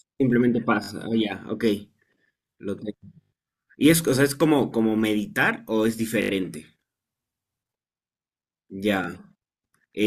simplemente pasa. Ah, ya, ok. Lo tengo. Y es, o sea, es como, como meditar o es diferente. Ya.